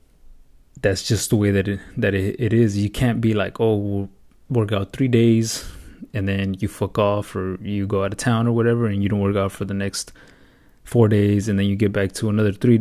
that's just the way that it, that it, it is. You can't be like, oh, we'll work out three days, and then you fuck off or you go out of town or whatever and you don't work out for the next four days and then you get back to another three